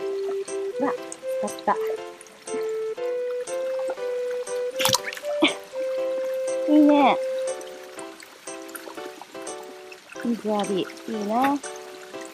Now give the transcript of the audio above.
水浴び。いいな